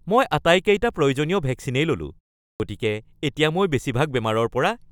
মই আটাইকেইটা প্ৰয়োজনীয় ভেকচিনেই ল'লো। গতিকে এতিয়া মই বেছিভাগ বেমাৰৰ পৰা